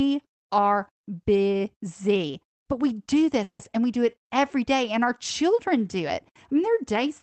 are busy. But we do this and we do it every day, and our children do it. I mean, there are days